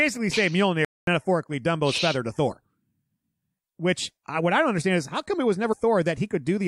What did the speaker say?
basically say Mjolnir metaphorically Dumbo's feather to Thor. Which I, what I don't understand is how come it was never Thor that he could do the